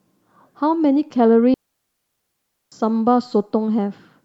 how many calories Sambal Sotong have